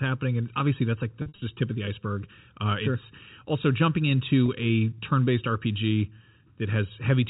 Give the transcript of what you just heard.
happening. And obviously, that's like that's just tip of the iceberg. Uh, sure. It's also jumping into a turn-based RPG that has heavy